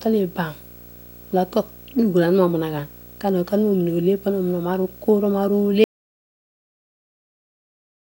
ibam omaar okoni onaar ode ole